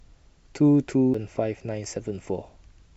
two two seven five nine seven four